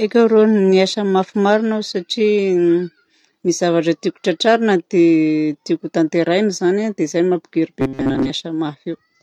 Aika rô niasa mafy marina aho satria nisy zavatra tiako tratrarina dia tiako tanterahina zany. Dia izay no mampikiry biby anahy miasa mafy io.